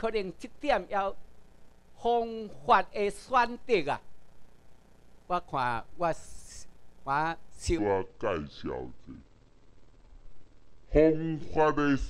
可能即点要方法的选择啊，我看我我小啊介绍者，方法的